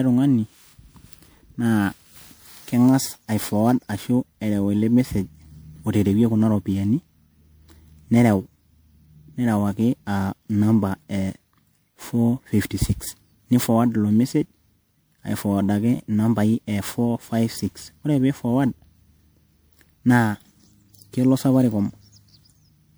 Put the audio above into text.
tungani na kengas afforward ashu erew ele message oterewie kuna ropian nerew nerewakiaa inamba ee four fiffty six nifforward olmessage aifforward inambai ee four fiffty six ore pifforward na kelo safaricom